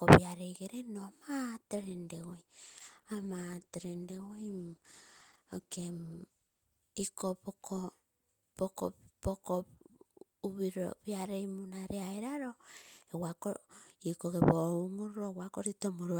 pialei gere nno ama hard lenlengui. Ama hard banlengui iko pokoo upiloi pialei munale airalo ogu ako igikoke un urulo egu aiko lito murualei